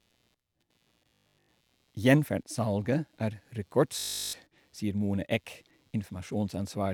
"Gjenferd-salget" er rekordstort, sier Mona Ek, informasjonsansvarlig